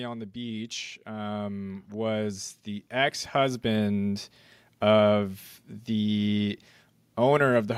on the beach um, was the ex-husband of the owner of the